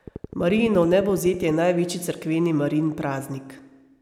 Marijino vnebovzetje je največji cerkveni Marijin praznik.